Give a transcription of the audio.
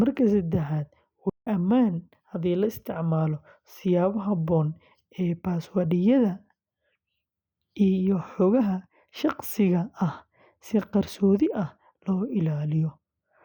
marka saddexaad, ammaan haddii la isticmaalo siyaabo habboon oo password-yada iyo xogaha shakhsiga ah si qarsoodi ah loo ilaaliyo;